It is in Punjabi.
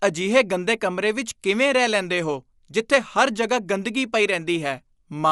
ਅਜਿਹੇ ਗੰਦੇ ਕਮਰੇ ਵਿੱਚ ਕਿਵੇਂ ਰਹਿ ਲੈਂਦੇ ਹੋ ਜਿੱਥੇ ਹਰ ਜਗ੍ਹਾ ਗੰਦਗੀ ਪਈ ਰਹਿੰਦੀ ਹੈ? ਮਾਂ